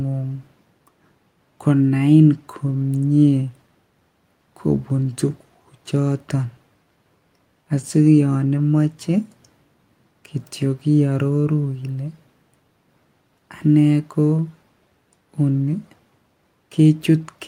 konain komnye kobun tukuchoton asii yoon imoche kitiok iororu ilee anee ko onii kechut